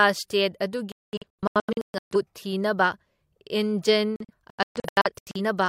state ꯑꯗꯨꯒꯤ ꯃꯃꯤꯡ ꯑꯗꯨ ꯊꯤꯅꯕ ꯏꯟꯖꯤꯟ ꯑꯗꯨꯗ ꯊꯤꯅꯕ